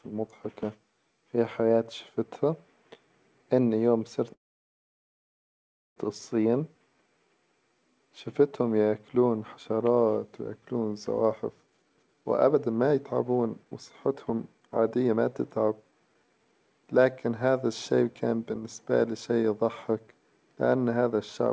المظحكة في حياتي شفتها إني يوم صرت الصين شفتهم ياكلون حشرات وياكلون زواحف وأبداً ما يتعبون وصحتهم عادية ما تتعب، لكن هذا الشي كان بالنسبة لي شي يظحك لأن هذا الشعب